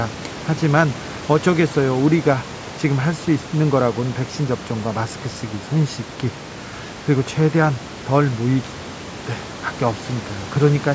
하지만 어쩌겠어요. 우리가 지금 할 수 있는 거라곤 백신 접종과 마스크 쓰기, 손 씻기, 그리고 최대한 덜 모이기. 네, 밖에 없으니까요. 그러니까요.